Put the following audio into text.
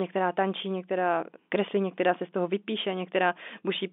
některá tančí, některá kreslí, některá se z toho vypíše, některá buší